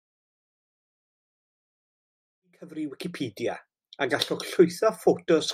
Ond angen i unigolion greu cyfri Wicipedia a gallwch lwytho ffotos